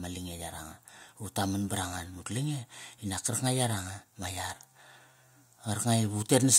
ma lange yaranga, ut taman na ut lange di nak karkanga yaranga ma yar. Qarkanga iva utet